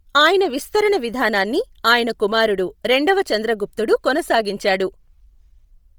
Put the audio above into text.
ఆయన విస్తరణ విధానాన్ని ఆయన కుమారుడు రెండవ చంద్రగుప్తుడు కొనసాగించాడు.